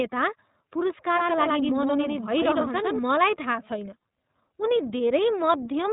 पुरस्कारका लागि मनोनित भइरहन्छन् मलाई थाहा छैन। उनी धेरै मध्यम